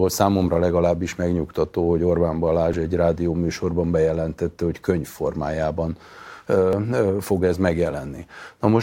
számomra legalábbis megnyugtató, hogy Orbán Balázs egy rádió műsorban bejelentette, hogy könyvformájában fog ez megjelenni. Na most,